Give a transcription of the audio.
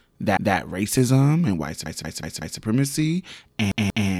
that racism and white supremacy and